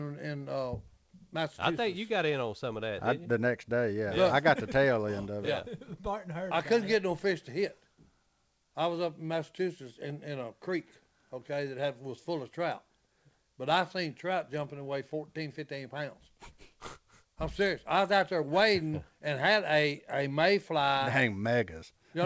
in, uh, Massachusetts. I think you got in on some of that, didn't the next day, yeah. Yeah. I got the tail end of it. Barton heard. I couldn't get no fish to hit. I was up in Massachusetts in, in a creek, okay, that had, was full of trout. But I seen trout jumping away 14, 15 pounds. I'm serious. I was out there wading and had a, a mayfly. Dang megas. No,